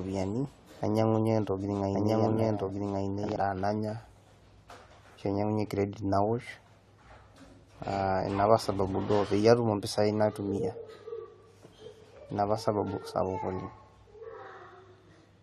iropiani mainyangunyie intokitin ainei enaa endaa nanya ashu credit naosh inaduo apa sababu pee atum impesai naitumia